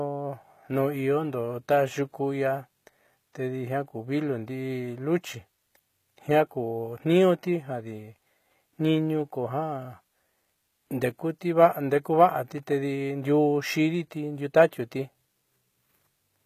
nu iondo ta yuku ia tedi jiaa ku vilu ndi'i luchi jiaa ku tniinuti jadi niiñuu kuja ndekuti va'ati tedi ndiuu xiiditi ndiuutatiuti.